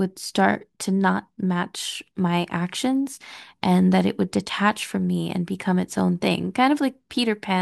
would start to not match my actions and that it would detach from me and become its own thing, kind of like Peter Pan's